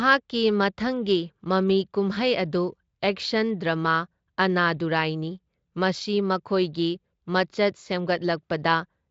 ꯃꯍꯥꯛꯀꯤ ꯃꯊꯪꯒꯤ ꯃꯃꯤ ꯀꯨꯝꯍꯩ ꯑꯗꯨ ꯑꯦꯛꯁꯟ ꯗ꯭ꯔꯃꯥ ꯑꯟꯅꯥꯗꯨꯔꯥꯏꯅꯤ, ꯃꯁꯤ ꯃꯈꯣꯏꯒꯤ ꯃꯆꯠ ꯁꯦꯝꯒꯠꯂꯛꯛꯄꯗ